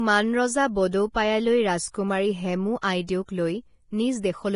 মান ৰজা বডৌপায়ালৈ ৰাজকুমাৰী হেমো আইদেউক লৈ নিজ দেশলৈ